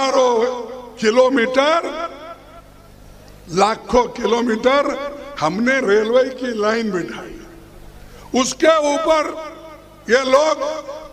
kilometre लाखों kilometre हमने railway की लाइन बिठाई उसके ऊपर ये लोग